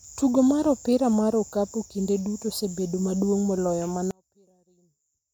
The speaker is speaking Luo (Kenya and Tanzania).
Tugo mar Opira mar Okapu kinde duto osebedo maduong' moloyo mana opira, rim,